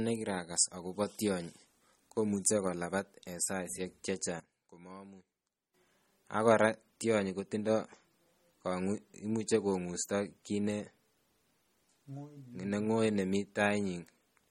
nekirakas akobo tionyi komuche kolabat en saisiek chechang komonuny ak kora tionyi kotindo kongu imuche kungusto kit ne nengoi nemii tainyin